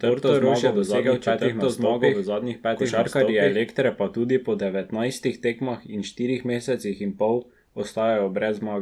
Portorož je dosegel četrto zmago v zadnjih petih nastopih, košarkarji Elektre pa tudi po devetnajstih tekmah in štirih mesecih in pol ostajajo brez zmage.